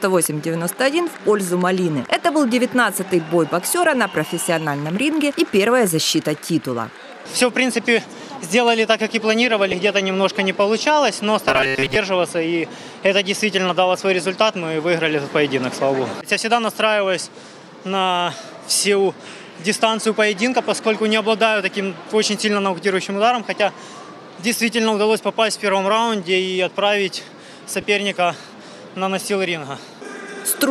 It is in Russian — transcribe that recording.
98 91 в пользу Малины. Это был 19-й бой боксера на профессиональном ринге и первая защита титула. Все, в принципе, сделали так, как и планировали. Где-то немножко не получалось, но старались придерживаться. И это действительно дало свой результат. Мы выиграли этот поединок, слава богу. Я всегда настраиваюсь на всю дистанцию поединка, поскольку не обладаю таким очень сильно нокаутирующим ударом. Хотя действительно удалось попасть в первом раунде и отправить соперника на настил ринга. С